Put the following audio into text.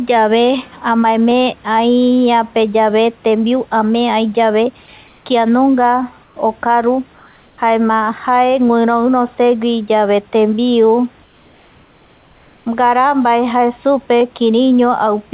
Ouyave amaemee ai yave tembiu amee ai yave kianunga okaru jaema jae guiroiro segui yave tembiu. ngaraa mbae jae supe kiripeño